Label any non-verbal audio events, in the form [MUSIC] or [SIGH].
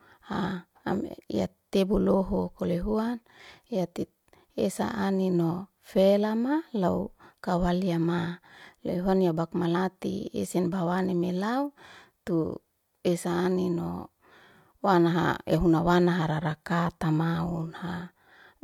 [HESITATION] am yak tebo lohuk, loy huan ya tit esa anino fe'lama lau kau wal yama, leu huan ya bak malati esen bawani melau tu esa anino wanha ehuna wan hahara kata maun [HESITATION]